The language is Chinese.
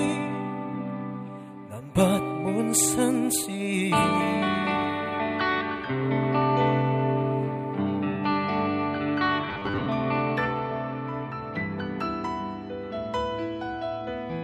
不。等